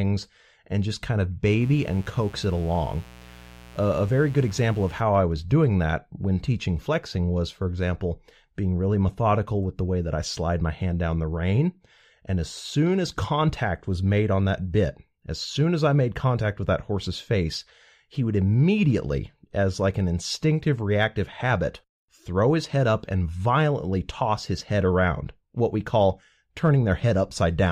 things and just kind of baby and coax it along a very good example of how I was doing that when teaching flexing was, for example, being really methodical with the way that I slide my hand down the rein. And as soon as contact was made on that bit, as soon as I made contact with that horse's face, he would immediately, as like an instinctive reactive habit, throw his head up and violently toss his head around, what we call turning their head upside